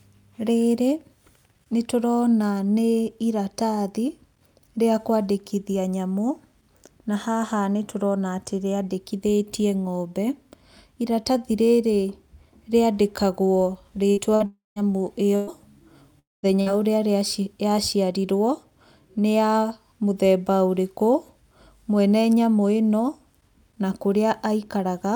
Rĩrĩ nĩ tũrona nĩ iratathi rĩa kwandĩkithia nyamũ, na haha nĩ tũrona atĩ rĩandĩkithĩtie ng'ombe, iratathi rĩrrĩ rĩandĩkagwo rĩtwa nyamũ ĩyo, mĩthenya ũrĩa rĩa yaciarirwo, nĩya mũthemba ũrĩkũ, mwene nyamũ ĩno, na kũrĩa aikaraga,